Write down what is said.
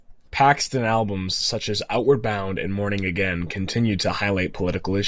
Paxton albums such as "Outward Bound" and "Morning Again" continued to highlight political